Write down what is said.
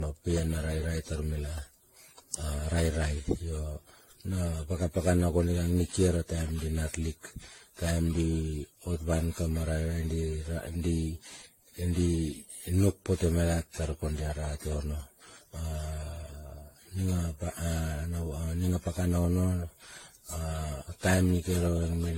pie na rairai tar mila rairai. Io na pakapana kondika nikiar a taem di nat lik, taem diot wan ka ma rairai, di di nuk pote malat tar kondi arate ono. A ninga paka a na vo, ning a pakana onno a taem nikiar ang